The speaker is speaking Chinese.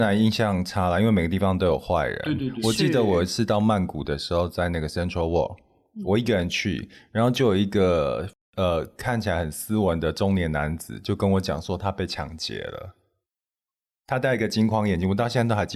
南印象差了，因为每个地方都有坏人。我记得我一次到曼谷的时候，在那个 Central World，我一个人去，然后就有一个呃看起来很斯文的中年男子就跟我讲说他被抢劫了，他戴一个金框眼镜，我到现在都还记